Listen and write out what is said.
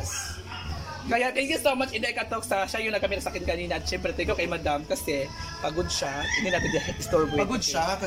Kaya thank you so much, Inday Katok sa siya yung nagkami sa akin kanina. At syempre, thank you kay Madam kasi pagod siya. Hindi natin store with. Pagod siya